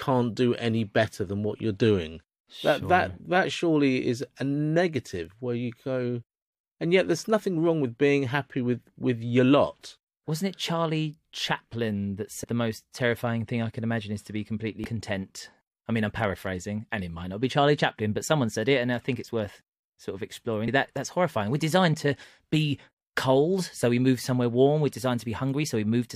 can't do any better than what you're doing. That that that surely is a negative where you go and yet there's nothing wrong with being happy with with your lot wasn't it Charlie Chaplin that said the most terrifying thing I can imagine is to be completely content? I mean, I'm paraphrasing, and it might not be Charlie Chaplin, but someone said it, and I think it's worth sort of exploring that that's horrifying. We're designed to be cold, so we move somewhere warm. We're designed to be hungry, so we move to